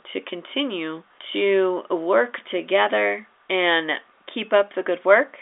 to continue to work together and keep up the good work.